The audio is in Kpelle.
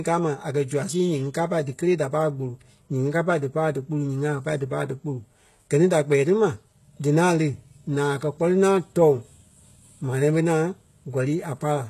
kaa ma a kɛ̀ zua sii ŋí nyíŋi kaa pai díkelee da pai gbulu nyiŋi ŋí kâa pai dí pai a dí gbulu nyíŋí a kɛ̀ pai dí pai a dí gbulu. Gɛ ni da kpɛɛ tí ma dí ŋaŋ lí. Naa a kɛ̀ kpɔ́ ti ŋaŋ tɔ̀ŋ maa tãi ɓé ŋaŋ gɔ́li a pa la.